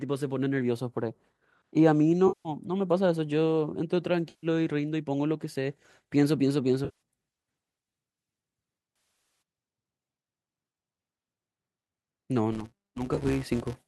tipo se pone nervioso por ahí. Y a mí no, no me pasa eso. Yo entro tranquilo y rindo y pongo lo que sé. Pienso, pienso, pienso. No, no. Nunca fui cinco.